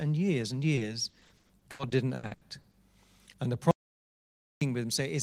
and years and years, God didn't act. And the prophets with him, saying, It's